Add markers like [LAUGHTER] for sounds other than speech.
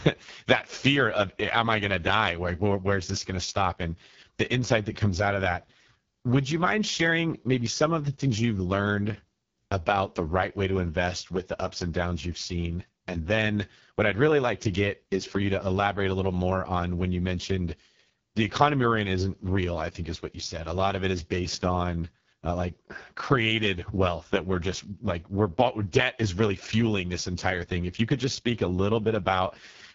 [LAUGHS] that fear of am I going to die? Where, where, where's this going to stop? And the insight that comes out of that. Would you mind sharing maybe some of the things you've learned about the right way to invest with the ups and downs you've seen. And then what I'd really like to get is for you to elaborate a little more on when you mentioned the economy we're in isn't real, I think is what you said. A lot of it is based on uh, like created wealth that we're just like we're bought debt is really fueling this entire thing. If you could just speak a little bit about